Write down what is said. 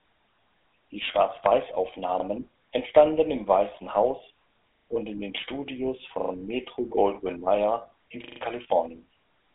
Die Schwarz-Weiß-Aufnahmen entstanden im Weißen Haus und in den Studios von Metro-Goldwyn-Mayer in Kalifornien.